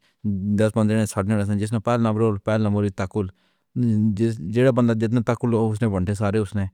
دس پندرے نے ساتھ ہیں جس نے پہلے نمبر پہلے نمبر تاکہ جس زیرہ بندہ جتنا تک الہو سنی ہونٹے سارے اس نے